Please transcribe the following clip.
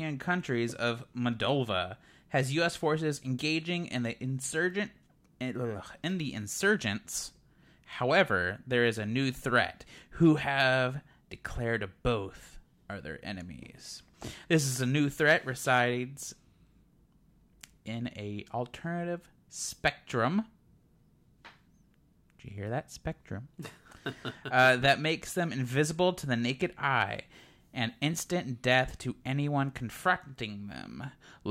countries of Moldova has U.S. forces engaging in the insurgent in the insurgents. However, there is a new threat who have declared both are their enemies. This is a new threat resides in a alternative spectrum do you hear that? Spectrum. uh, that makes them invisible to the naked eye and instant death to anyone confronting them.